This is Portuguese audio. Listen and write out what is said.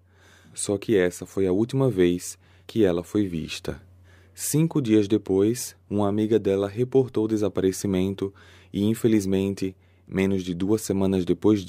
Só que essa foi a última vez que ela foi vista. Cinco dias depois, uma amiga dela reportou o desaparecimento e, infelizmente, menos de duas semanas depois